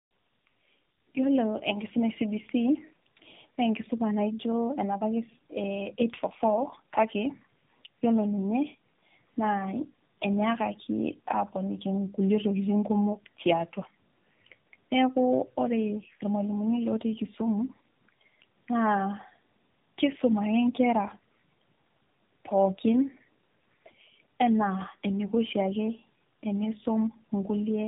Yiolo enkisuma e CBC nenkisuma naijo enapa ake es eh 8 4 4 kake yiolo ninye naa enyaakaki aponiki inkulie tokitin kumok tiatua neku ore irmualimuni lotii kisumu naa kisum ake inkera pookin enaa eniko oshiake eneisum inkulie